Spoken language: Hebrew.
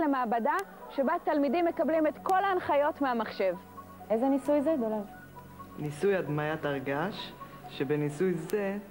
למעבדה שבה תלמידים מקבלים את כל ההנחיות מהמחשב. איזה ניסוי זה, דולב? ניסוי הדמיית הרגש, שבניסוי זה